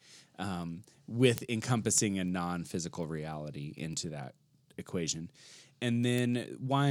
um, with encompassing a non-physical reality into that equation. And then why